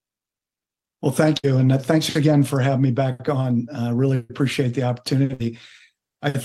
Well, thank you, and thanks again for having me back on. Uh, really appreciate the opportunity. I